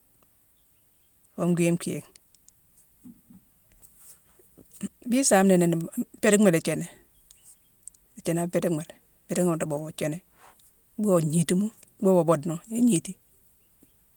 foo ngwii nthiigh. U-bhii nsaa nini biidickma la ithiini. Ithini a biidickma lé, biidickma la nruu buuwo ithiini, bhuuwo ngnitima, bhuuwo buudena igniti